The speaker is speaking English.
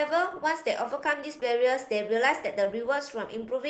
however once they overcome these barriers they realise that the rewards from improving